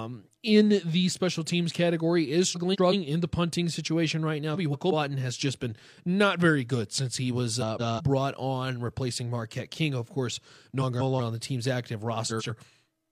um, in the special teams category, is struggling in the punting situation right now. Colby Wadman has just been not very good since he was uh, brought on, replacing Marquette King, of course, no longer on the team's active roster.